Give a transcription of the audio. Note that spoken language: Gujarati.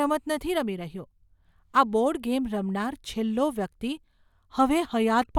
રમત નથી રમી રહ્યો. આ બોર્ડ ગેમ રમનાર છેલ્લો વ્યક્તિ હવે હયાત